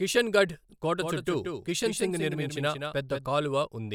కిషన్గఢ్ కోట చుట్టూ కిషన్ సింగ్ నిర్మించిన పెద్ద కాలువ ఉంది.